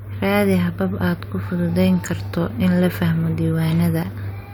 Raadi habab aad ku fududayn karto in la fahmo diiwaannada.